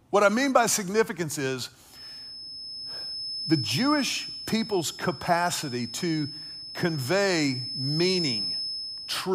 What I mean by significance is the Jewish people's capacity to convey meaning,